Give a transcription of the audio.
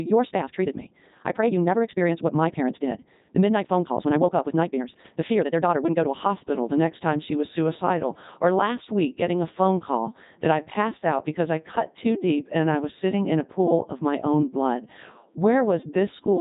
your staff treated me? I pray you never experience what my parents did the midnight phone calls when I woke up with nightmares, the fear that their daughter wouldn't go to a hospital the next time she was suicidal, or last week getting a phone call that I passed out because I cut too deep and I was sitting in a pool of my own blood. Where was this school's